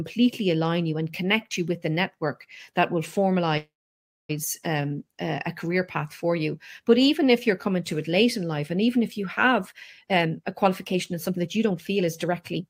completely align you and connect you with the network that will formalize um, a, a career path for you but even if you're coming to it late in life and even if you have um, a qualification and something that you don't feel is directly